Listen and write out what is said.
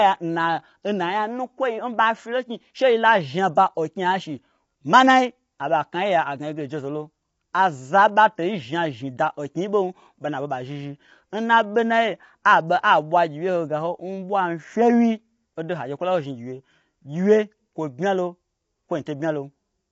nna nna nya nukwoi nɓa fyilo nknyi sheyila zhnaba oknyia shi manai abe aknaiya agnayi ge yi jezelo aza nɓatei zhniazhni da oknyibon banu abe bazhizhi nna be naiye aɓe aɓwa agyiwye ho gaho nɓwan fyewyi odo hagye kwola ho zhnigyiwye. gyiwye kwo bmyalo kwoin to bmyalom